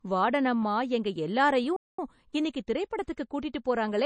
வார்டனம்மா எங்க எல்லாரையும் இன்னிக்கு திரைப்படத்துக்கு கூட்டிட்டுப் போறாங்களே...